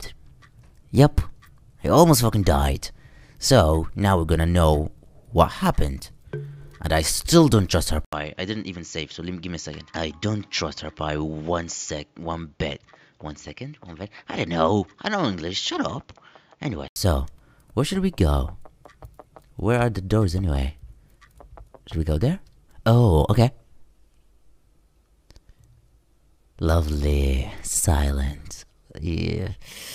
Yep, I almost fucking died. So, now we're gonna know what happened. And I still don't trust Harpy. I didn't even save, so let me give me a second. I don't trust Harpy one sec, one bit. One second, one bit. I don't know. I know English. Shut up. Anyway, so where should we go? Where are the doors anyway? Should we go there? Oh, okay. Lovely. Silent. Yeah.